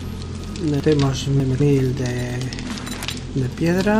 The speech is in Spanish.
tenemos mil de, de piedra.